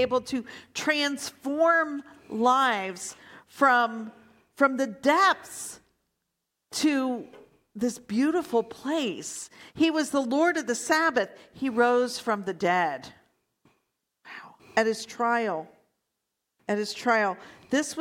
able to transform lives from, from the depths to this beautiful place. He was the Lord of the Sabbath. He rose from the dead. Wow. At his trial, at his trial, this